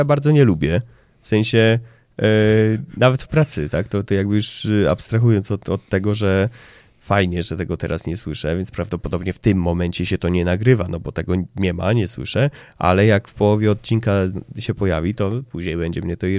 bardzo nie lubię. W sensie, yy, nawet w pracy, tak? To, to jakby już y, abstrahując od, od tego, że Fajnie, że tego teraz nie słyszę, więc prawdopodobnie w tym momencie się to nie nagrywa, no bo tego nie ma, nie słyszę, ale jak w połowie odcinka się pojawi, to później będzie mnie to